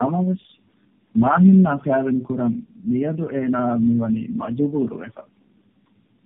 ނަމަވެސް މާހިން އާ ކައިވެނިކުރަން މިޔަދު އޭނާއަށް މި ވަނީ މަޖުބޫރުވެފަ